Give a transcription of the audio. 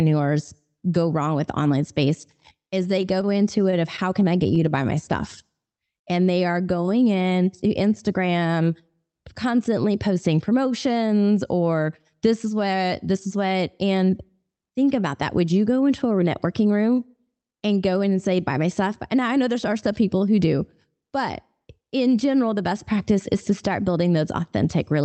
entrepreneurs go wrong with online space is they go into it of how can I get you to buy my stuff? And they are going into Instagram constantly posting promotions or this is what this is what and think about that. Would you go into a networking room and go in and say buy my stuff? And I know there's are stuff people who do, but in general, the best practice is to start building those authentic